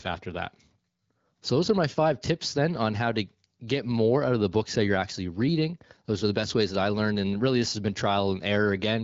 after that. So, those are my five tips then on how to get more out of the books that you're actually reading. Those are the best ways that I learned. And really, this has been trial and error again.